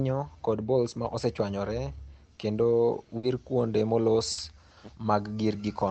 kod bolts ma osechwanyore, kendo wir kuonde molos mag gir kikono